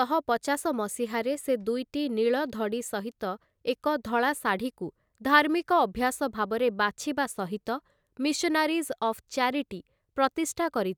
ପଚାଶ ମସିହାରେ, ସେ ଦୁଇଟି ନୀଳ ଧଡ଼ି ସହିତ ଏକ ଧଳା ଶାଢ଼ୀକୁ ଧାର୍ମିକ ଅଭ୍ୟାସ ଭାବରେ ବାଛିବା ସହିତ 'ମିଶନାରୀଜ୍ ଅଫ୍ ଚ୍ୟାରିଟି' ପ୍ରତିଷ୍ଠା କରିଥିଲେ